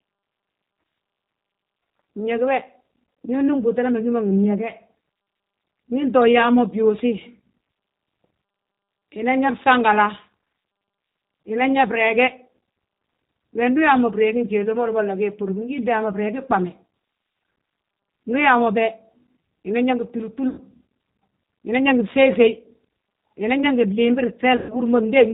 Bñeg be, ño ndi mbúutada ma gí ngi bñeg. Ndi nto yaa mo byuusi, hinan yaa bsangala, unan yaa breege, bari uyaa breegi njete mboli bigolla nge bhúr. Bingi byaa mo breegi ɓame, ndu uyaa mo be, unan yaa ngi túlugtulug, unan yaa ngi bseysey, unan yaa ngi blimbiri ŧeeli húrim bo mdéeyi